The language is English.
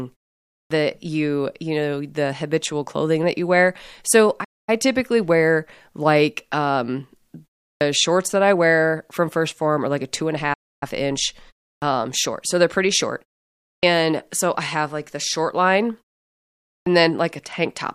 that you, you know, the habitual clothing that you wear. So I typically wear like um, the shorts that I wear from 1st Phorm are like a two and a half inch um, short. So they're pretty short. And so I have like the short line and then like a tank top